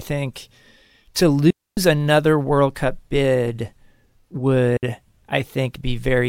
think to lose another World Cup bid would, I think, be very